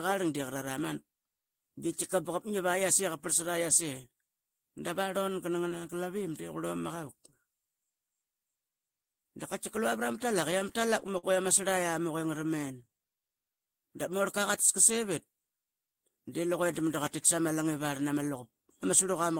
sakarling da qarat amak i qaitkika ma ngipka qaitkika qap ngip a yiase. Dava rlunga na glaviam. de qrluma ama qavuk da qaitkika lua vrama talak i ama talak muk i ama srlai ya muk i ngra menama orlka qa tas ka sevit. de luqa da madu qatit sama langi vrlan luga ma srluqa ma